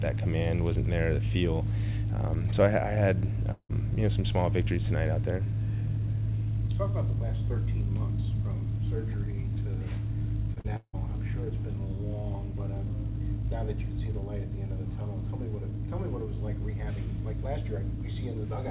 that command wasn't there, the feel. Um, so I, I had um, you know some small victories tonight out there. Talk about the last 13 months from surgery to to now. I'm sure it's been long, but I'm, now that you can see the light at the end of the tunnel, tell me what it, tell me what it was like rehabbing. Like last year, you we see in the dugout